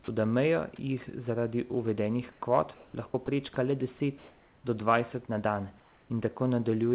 Toda mejo jih zaradi uvedenih kvot lahko prečka le od deset do dvajset na dan in tako nadaljuje